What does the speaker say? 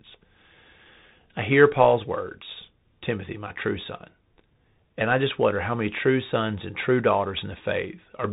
I hear Paul's words, Timothy, my true son. And I just wonder how many true sons and true daughters in the faith are